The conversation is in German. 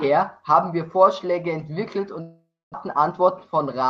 daher haben wir Vorschläge entwickelt und erwarten Antworten von